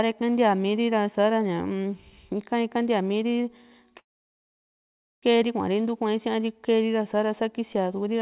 ika ntiamiri ra sa´ra ñaa-m ika ika ntiamiri keeri kuari ntukuri´a isíari ra sa´ra sa kiisía tukuri